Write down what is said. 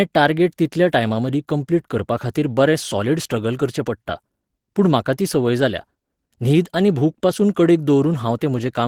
Target तितल्या टायमामदीं complete करपाखातीर बरें सॉलिड स्ट्रगल करचें पडटा. पूण म्हाका ती संवय जाल्या. न्हीद आनी भूकपासून कडेक दवरून हांव तें म्हजें काम